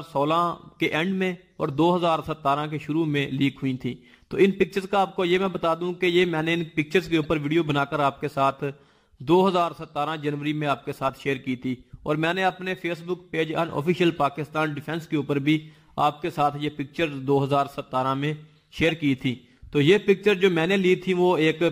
2016 के एंड में और 2017 के शुरू में लीक हुई थी तो इन पिक्चर्स का आपको ये मैं बता दूं कि ये मैंने इन पिक्चर्स के ऊपर वीडियो बनाकर आपके साथ 2017 जनवरी में आपके साथ शेयर की थी और मैंने अपने Facebook page unofficial Pakistan defence के ऊपर भी आपके साथ ये पिक्चर 2017 में शेयर की थी तो ये पिक्चर जो मैंने ली थी वो एक